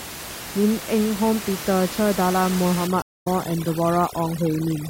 Lim Eng Hock Peter Che Dah Mohamed Noor and Deborah Ong Hui Min